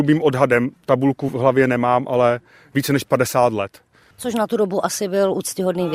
hrubým odhadem tabulku hlavě nemám, ale více než 50 let což na tu dobu asi byl úctyhodný